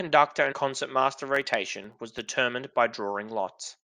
conductor and concertmaster rotation was determined by drawing lots.